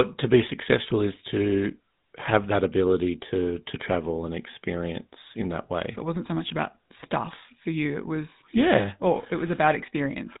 thought to be successful is to have that ability to to travel and experience in that way. So it wasn't so much about stuff for you. It was yeah, or it was about experience.